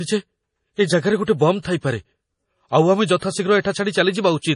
ଯେ ଏ ଜାଗାରେ ଗୋଟେ ବମ୍ ଥାଇପାରେ, ଆଉ ଆମେ ଯଥାଶୀଘ୍ର ଏଠା ଛାଡ଼ି ଚାଲିଯିବା ଉଚିତ